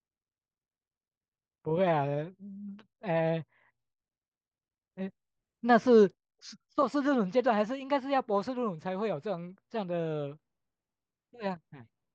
不会啊，嗯哎。那是是硕士这种阶段，还是应该是要博士这种才会有这种这样的？对啊，哎，